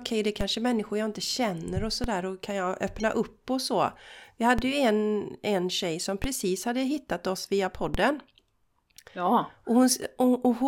okej det är kanske människor jag inte känner och sådär och kan jag öppna upp och så. Vi hade ju en, en tjej som precis hade hittat oss via podden. Ja. Och hon, och, och